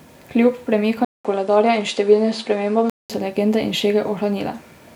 Kljub premikanju koledarja in številnim spremembam so se legende in šege ohranile.